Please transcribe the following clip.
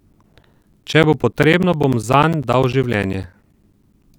Če bo potrebno, bom zanj dal življenje.